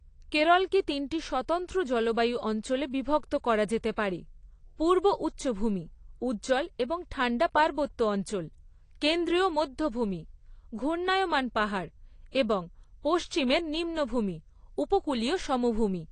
কেরলকে তিনটি স্বতন্ত্র জলবায়ু অঞ্চলে বিভক্ত করা যেতে পারে পূর্ব উচ্চভূমি; উজ্জ্বল এবং ঠাণ্ডা পার্বত্য অঞ্চল, কেন্দ্রীয় মধ্য ভূমি; ঘূর্ণায়মান পাহাড় এবং পশ্চিমের নিম্নভূমি; উপকূলীয় সমভূমি।